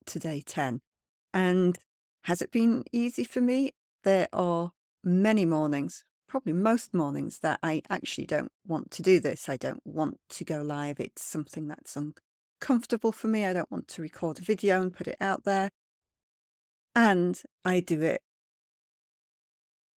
to day 10. And has it been easy for me? There are many mornings, probably most mornings, that I actually don't want to do this. I don't want to go live. It's something that's uncomfortable for me. I don't want to record a video and put it out there. And I do it anyway.